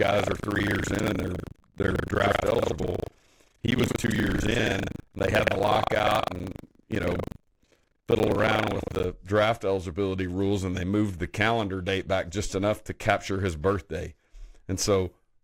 guys are three years in and they're they're draft eligible. He was two years in. And they had the lockout, and you know fiddle around with the draft eligibility rules and they moved the calendar date back just enough to capture his birthday. And so